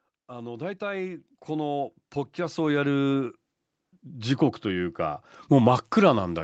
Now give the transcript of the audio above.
あの大体このポッキャスをやる時刻というか、もう真っ暗なんだ